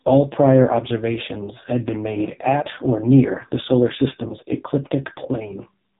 All prior observations had been made at or near the Solar System's ecliptic plane.